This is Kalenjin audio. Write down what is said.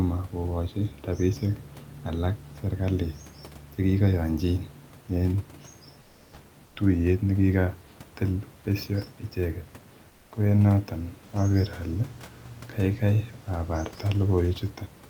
kokochi rapishek alak serkali chekikoyonchin en tuyet ake nekikotebi besho icheket koenotok aker ole kaikai abarta logoiwechuton